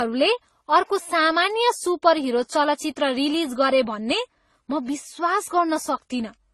उनीहरूले अर्को सामान्य सुपरहिरो चलचित्र रिलिज गरे भन्ने म विश्वास गर्न सक्तिनँ।